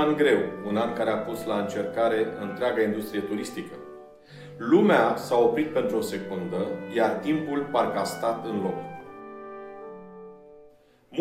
an greu, un an care a pus la încercare întreaga industrie turistică. Lumea s-a oprit pentru o secundă, iar timpul parcă a stat în loc.